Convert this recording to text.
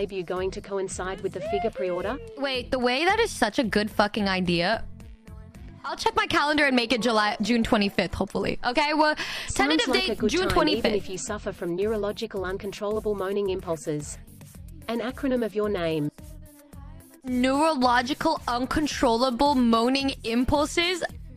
debut going to coincide with the figure pre-order? Wait, the way that is such a good fucking idea. I'll check my calendar and make it July, June 25th, hopefully. Okay, well, tentative Sounds like date, June time, 25th. Even if you suffer from neurological uncontrollable moaning impulses. An acronym of your name neurological uncontrollable moaning impulses